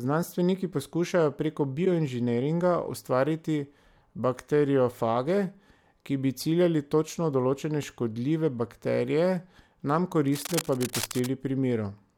Znanstveniki poskušajo prek bioinženiringa ustvariti bakteriofage, ki bi ciljali točno določene, škodljive bakterije, nam koristne pa bi pustili pri miru.